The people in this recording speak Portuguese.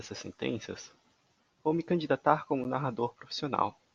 dessas sentenças?, vou me candidatar como narrador profissional.